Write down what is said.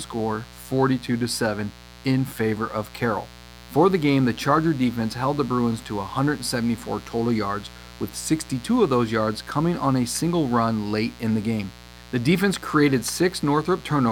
score 42 to 7 in favor of Carroll. For the game, the Charger defense held the Bruins to 174 total yards, with 62 of those yards coming on a single run late in the game. The defense created six Northrop turnovers,